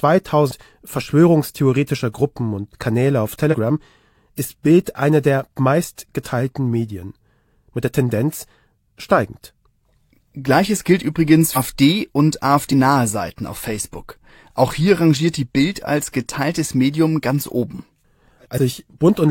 2000 verschwörungstheoretischer Gruppen und Kanäle auf Telegram ist Bild einer der meistgeteilten Medien, mit der Tendenz steigend. Gleiches gilt übrigens AfD und AfD-nahe Seiten auf Facebook. Auch hier rangiert die Bild als geteiltes Medium ganz oben. Als sich Bund und